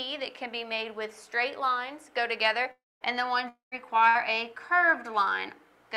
that can be made with straight lines go together, and the ones require a curved line